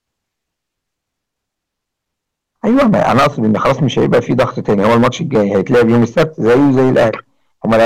أيوه ما أنا أقصد إن خلاص مش هيبقى في ضغط تاني هو الماتش الجاي هيتلعب يوم السبت زيه زي الأهلي هما